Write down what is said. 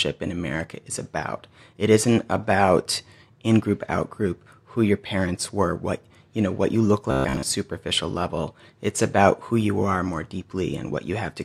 in America is about. It isn't about in group, out group, who your parents were, what you know, what you look like on a superficial level. It's about who you are more deeply and what you have to